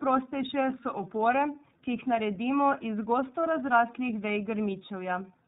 Najpreprostejše so opore, ki jih naredimo iz gosto razraslih vej grmičevja.